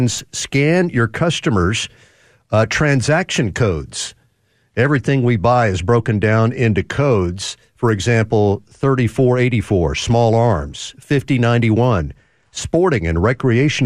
scan your customers' uh, transaction codes. Everything we buy is broken down into codes. For example, 3484, small arms, 5091, sporting and recreational